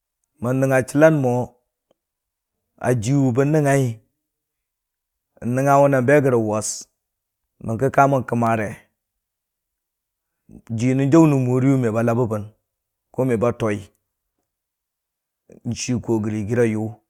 mən nəngnga chilan mo jiwʊ bən nəngngai n'nəngngawe na be gəre was, bən kə ka mən kə mare ji nən jaʊ nən moriyʊ me ba labəbən ko me ba tʊyi nidikoo gəre yigii rə yʊ